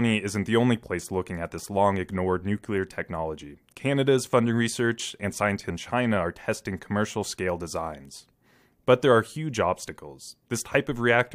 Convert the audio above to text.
isn't the only place looking at this long ignored nuclear technology. Canada is funding research, and scientists in China are testing commercial scale designs. But there are huge obstacles. This type of reactor